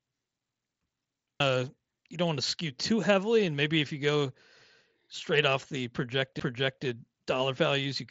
to you don't want to skew too heavily, and maybe if you go straight off the projected dollar values, you